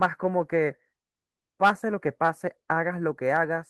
más como que pase lo que pase, hagas lo que hagas,